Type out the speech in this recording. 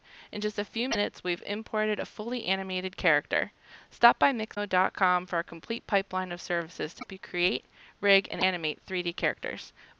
In just a few minutes, we've imported a fully animated character. Stop by Mixamo.com for a complete pipeline of services to help you create, rig, and animate 3D characters. We